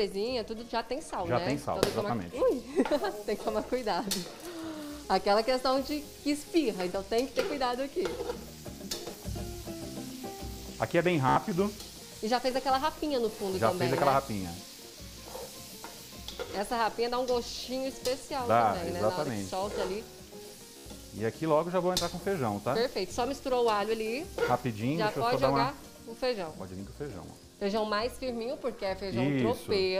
calabresinha, tudo já tem sal, já né? Já tem sal, então, exatamente. Tem que, tomar... tem que tomar cuidado. Aquela questão de que espirra, então tem que ter cuidado aqui. Aqui é bem rápido. E já fez aquela rapinha no fundo já também, Já fez aquela né? rapinha. Essa rapinha dá um gostinho especial dá, também, né? Exatamente. Na hora que solta ali. E aqui logo já vou entrar com feijão, tá? Perfeito. Só misturou o alho ali. Rapidinho. Já pode jogar uma... o feijão. Pode vir com o feijão. Feijão mais firminho, porque é feijão Isso. tropeiro.